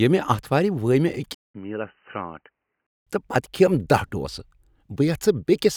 ییٚمہِ آتھوارِ وٲے مےٚ أکِس مِیلس ژھرانٹ تہٕ پتہٕ کھییم دہہ ڈوسا۔ بہٕ یژھہٕ بیکِس